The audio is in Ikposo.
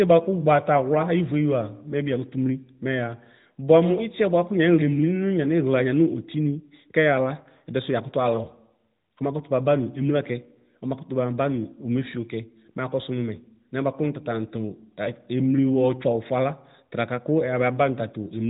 bʋakʋ ʋgbatawla ayivʋ ewia mɛ yɛbi yakʋtʋ mli mɛyaxa bʋamʋ itiɛbʋakʋ yanixla emlinʋ yanixla yanʋ otini kɛyaxla ɛdisʋ yakʋtʋ alɔ kɔmakʋtʋ babanʋ emla kɛ ɔmakʋtʋ mabanʋ ʋvʋ ɔmefiɔkɛ mɛ akɔsʋ nʋ mɛ nɛ bʋakʋ nʋ tatatʋ emli ɔtsɔ wʋfʋala trakaki ɛyaba nʋ tatʋ